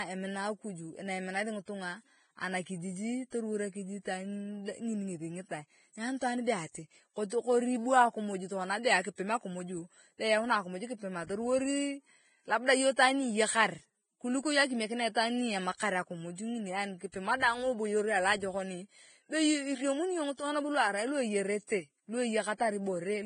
emina akuj na eminathi ngitunga anakijiji toriwor akijiji itwaan ngini ngethiingiyae nyani itaan be ati kori bua akimuj tokana be akipim akimuj be yaunae akimuj kipimae toriwor labda yong itaan ni eyakar kwika yong akimiekina itwaan niemakar akimuj yaani kipima daang eboyor aloajokon be inamuni ngitunga nabo luarai lei eyerete lua eyakatar ibore